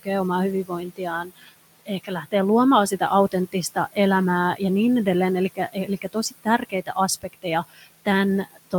tukea omaa hyvinvointiaan, ehkä lähteä luomaan sitä autenttista elämää ja niin edelleen. Eli, eli tosi tärkeitä aspekteja tämän